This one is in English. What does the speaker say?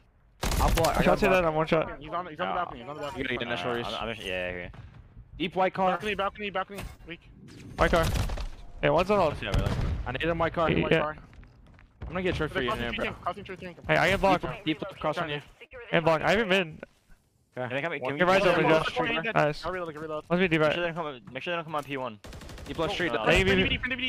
I'll block. I shot to that, I'm one shot. He's on, he's on the balcony, he's on the balcony. You gotta get initial reach. I'm, I'm, yeah, yeah. Deep white car. Balcony, balcony, balcony. Weak. White car. Hey, what's on all. Yeah, really. I need a white car. Yeah. White car. I'm gonna get trick for you in there, bro. Hey, I can block. Deep left cross on you. And block. I haven't been. Okay. Can I come, can Your right's open, Josh. Nice. I'll reload, I'll reload. Let's be deep right. Make sure they don't come on P1. He blushed straight down. Hey, DVD, DVD,